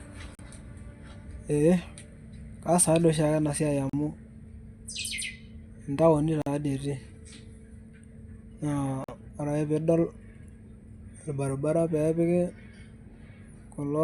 ee kaas taa dii oshi ake ena siai amu, intaoni taadii etii, naa ore ake pee idol orbaribara pee epiki, kulo